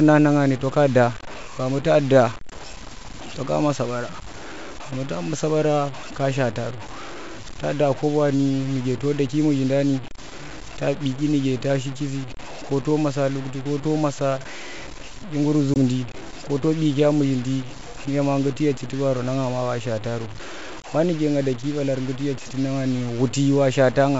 dkuna nanga ni to da to ka maasa bara mbuta masa bara ka shaata ro buta da koboni nuke to daki muzhin da ni tabii dyiruke ta shiki Si ko to masa lukti ko to masa dyighur zumdi ko to bii kya muzhindi yama ngguti ye chiti bar wa shata, ro wa nuke zuki balar ngguti ye chiti na nga ni waka shata ng